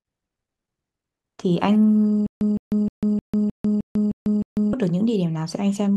Thì anh được những địa điểm nào Sẽ anh xem